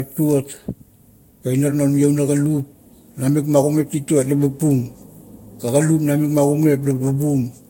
tituot, ga inar non iouna ba kalup, namip ma kumep tituot laba bum, ga kalip, namik ma kumep laba bum,